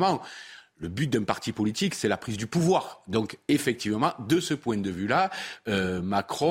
le but d'un parti politique, c'est la prise du pouvoir. Donc effectivement, de ce point de vue-là, euh, Macron